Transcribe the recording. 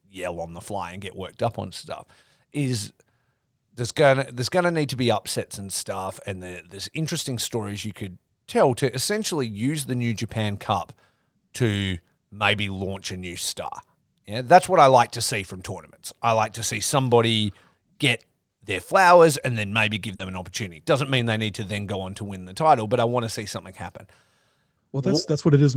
yell on the fly and get worked up on stuff is there's gonna there's gonna need to be upsets and stuff and there's interesting stories you could tell to essentially use the new japan cup to maybe launch a new star yeah that's what i like to see from tournaments i like to see somebody get their flowers and then maybe give them an opportunity. Doesn't mean they need to then go on to win the title, but I want to see something happen. Well, that's that's what it is